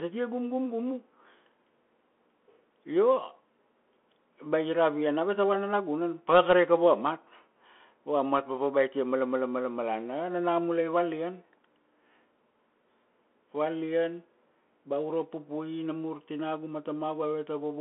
ta tia gum gum gumu. Io, ba i ravian, ave ta vana nagunan, pa ka ra ika vamat, vamat papa ba itia mala-mala-malana na nam mulai valian, valian ba ura pupui ina mur tinagu ma tamagu ave ta